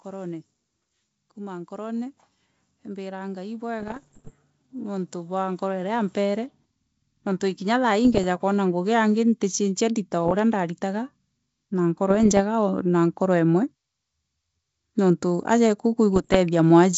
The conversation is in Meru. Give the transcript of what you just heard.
nkooroni kuuma nkorons imbiraga ngai ni ibwega niuntu bwa nkoro iria ampere niuntu kinya thai keeja kooonobni ngugi ntieinera dita o uria ndaritaga na nkoro injegauvina nkoro imwe niuntu aja niku kwi gutethia mwajie